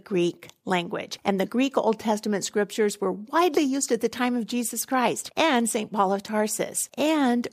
Greek language. And the Greek Old Testament scriptures were widely used at the time of Jesus Christ and St. Paul of Tarsus and